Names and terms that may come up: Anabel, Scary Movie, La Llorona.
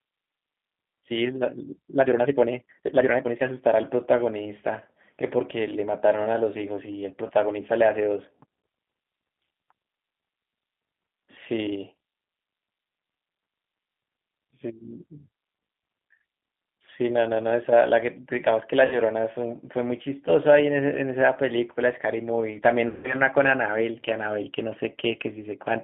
Sí, la, la Llorona se pone, la Llorona se pone es que asustar al protagonista, que porque le mataron a los hijos y el protagonista le hace dos. Sí, sí, sí, no, no, no, esa, la, que- digamos que la Llorona fue, un- fue muy chistoso ahí en, ese- en esa película, Scary Movie. También había una con Anabel, que Anabel, que no sé qué, que sí sé cuántas,